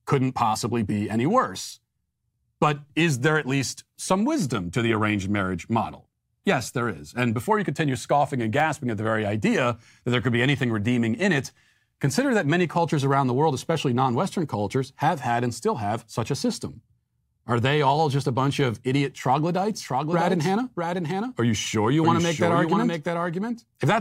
couldn't possibly be any worse. But is there at least some wisdom to the arranged marriage model? Yes, there is. And before you continue scoffing and gasping at the very idea that there could be anything redeeming in it, consider that many cultures around the world, especially non Western cultures, have had and still have such a system. Are they all just a bunch of idiot troglodytes, Brad and Hannah? Are you sure you want to make that argument? If that's